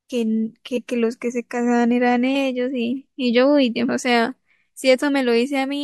que, n- que, que los que se casaban eran ellos, y, y yo, uy, Dios o sea, si eso me lo dice a mí,